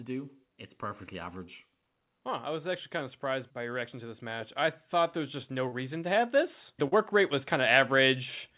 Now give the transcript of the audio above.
do. It's perfectly average. Huh, I was actually kind of surprised by your reaction to this match. I thought there was just no reason to have this. The work rate was kind of average,